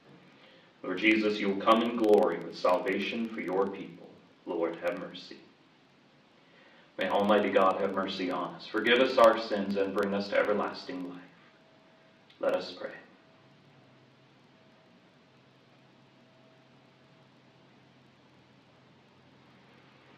Lord Jesus, you will come in glory with salvation for your people. Lord, have mercy. May Almighty God have mercy on us, forgive us our sins, and bring us to everlasting life. Let us pray.